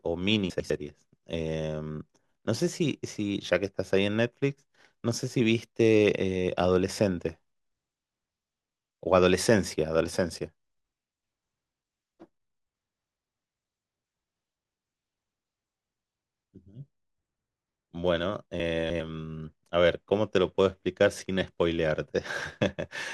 o miniseries. Em, no sé si, si, ya que estás ahí en Netflix, no sé si viste eh, Adolescente o Adolescencia, Adolescencia. Ujú. Bueno, em, a ver, ¿cómo te lo puedo explicar sin spoilearte?